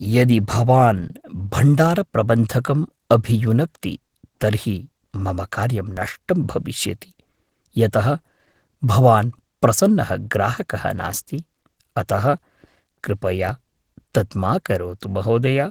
यदि भवान् भण्डारप्रबन्धकम् अभियुनक्ति तर्हि मम कार्यं नष्टम् भविष्यति यतः भवान् प्रसन्नः ग्राहकः नास्ति, अतः कृपया तत् मा करोतु, महोदय।